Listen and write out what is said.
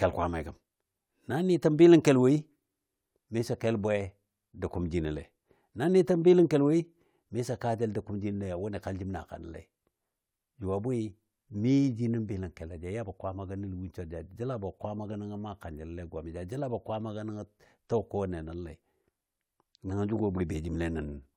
kel Kwaamai gəm, na nɨtəm bɨlangkel woi miso kel bwe dou kʊm jinole, na nɨtəm bɨləngkel woi miso kaajəl dou kʊm jinole a wʊnɨ kal jim naakanle. Jʊ a bwɨ mi jino bɨləngkɛl ja yabɔ Kwaamagɔ nəlo win swar, ja jəlabɔ Kwaamagɔ nəngɔ maa kanjəlole gwami, ja jəlabɔ Kwaamagɔ nəngɔ tɔɔ kowanne nəllei. Nəngo jʊ gɔ a bwɨ be jimle nən